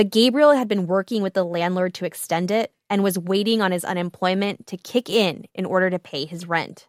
but Gabriel had been working with the landlord to extend it and was waiting on his unemployment to kick in in order to pay his rent.